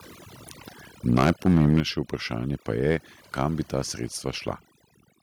Najpomembnejše vprašanje pa je, kam bi ta sredstva šla.